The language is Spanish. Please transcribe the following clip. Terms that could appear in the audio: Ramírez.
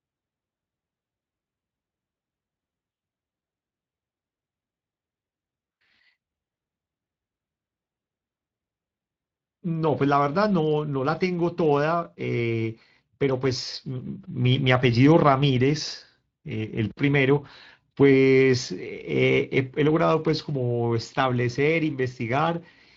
No, pues la verdad no, no la tengo toda, eh, pero pues m- mi, mi apellido Ramírez, eh, el primero, pues eh, he, he logrado pues como establecer, investigar